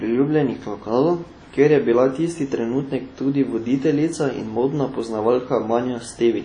priljubljenih lokalov, kjer je bila tisti trenutek tudi voditeljica in modna poznavalka Manja Stević.